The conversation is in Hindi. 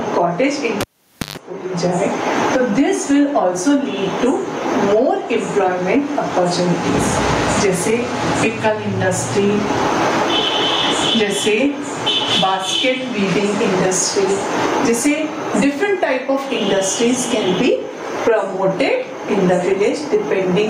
कॉटेज खोली जाए तो this will also lead to more employment opportunities जैसे पिकल इंडस्ट्री जैसे बास्केट वीविंग इंडस्ट्री जैसे different type of industries can be promoted in the village depending